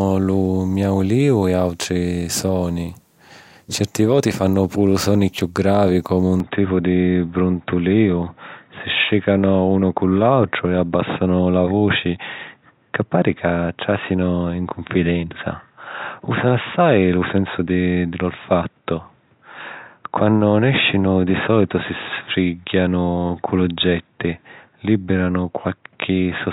lu miauliu e àutri soni. Certi voti fannu puru soni chiù gravi, comu un tipu di bruntulìu. Si strìcanu unu cu l'àutru e abbàssanu la vuci chi pari ca tràsinu in cunfidenza. Usanu assai lu sensu di l'olfattu... quannu nèscinu di sòlitu si sfrugghianu cu l'oggetti, libirannu qualchi